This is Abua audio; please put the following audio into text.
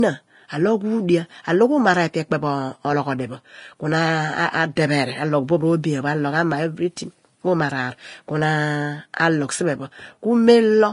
inna alogh wuudia alogh oomo araar ipe ekpe bo ologhodi ku na depheri alogh boph roobian aloqh amayi everything oomo akar ku na alogh siphe pho ku mem lo